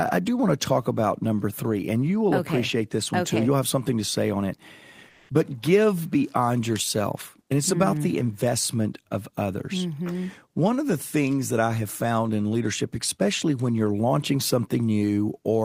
I, I, do want to talk about number three, and you will okay. appreciate this one okay. too. You'll have something to say on it but give beyond yourself. And it's about the mm. investment of others. Mm-hmm. One of the things that I have found in leadership, especially when you're launching something new or